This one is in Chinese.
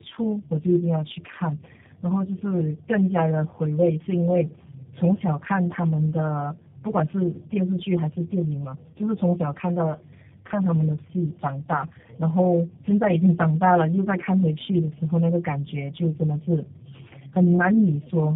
出我就一定要去看，然后就是更加的回味，是因为从小看他们的，不管是电视剧还是电影嘛，就是从小看到看他们的戏长大，然后现在已经长大了，又再看回去的时候，那个感觉就真的是很难以说，